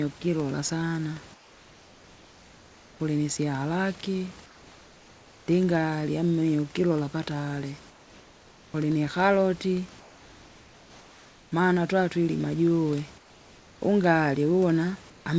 ukilula sana, kulinisyalaki, ndingarya amiukilola patare, kulini karoti, maana twatwilima juwe. ungalya uwona,